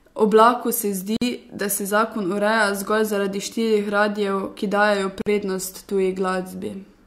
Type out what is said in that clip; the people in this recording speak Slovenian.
Oblaku se zdi, da se zakon ureja zgolj zaradi štirih radijev, ki dajejo prednost tuji glasbi.